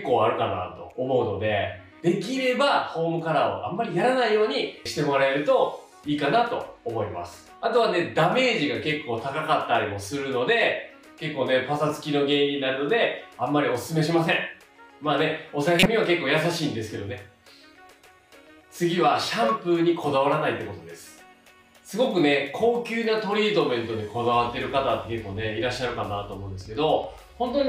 構あるかなと思うので、できればホームカラーをあんまりやらないようにしてもらえるといいかなと思います。あとはね、ダメージが結構高かったりもするので、結構ね、パサつきの原因になるので、あんまりお勧めしません。まあね、お財布には結構優しいんですけどね。次はシャンプーにこだわらないってことです。すごくね、高級なトリートメントにこだわってる方って結構ね、いらっしゃるかなと思うんですけど、本当に